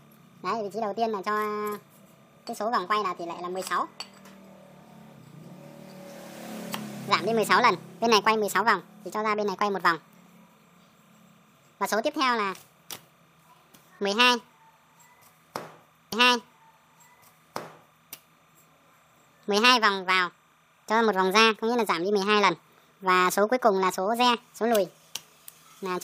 đấy vị trí đầu tiên là cho cái số vòng quay là tỷ lệ là 16 giảm đi 16 lần bên này quay 16 vòng thì cho ra bên này quay một vòng và số tiếp theo là 12 12 vòng vào cho một vòng ra có nghĩa là giảm đi 12 lần và số cuối cùng là số re số lùi là